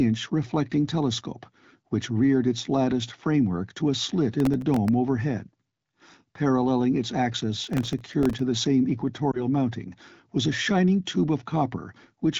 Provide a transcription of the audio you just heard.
inch reflecting telescope, which reared its latticed framework to a slit in the dome overhead. Paralleling its axis and secured to the same equatorial mounting was a shining tube of copper which